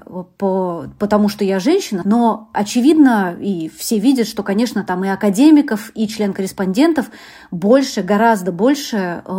по, потому, что я женщина, но очевидно, и все видят, что, конечно, там и академиков, и член-корреспондентов больше, гораздо больше э,